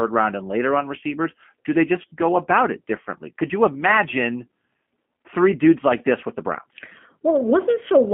round and later on receivers. Do they just go about it differently? Could you imagine three dudes like this with the Browns? Well, it wasn't so